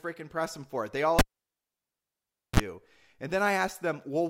freaking press them for it. They all do. And then I asked them, "Well,